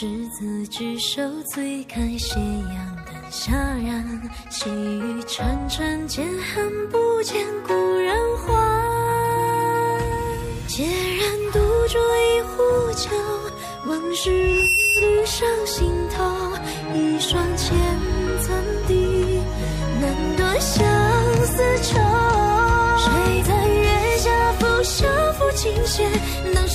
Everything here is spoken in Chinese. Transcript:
执子之手，醉看斜阳淡夏然，细雨潺潺，渐寒，不见故人还。孑然独酌一壶酒，往事缕缕上心头。一双千层底，难断相思愁。谁在月下拂箫抚琴弦？当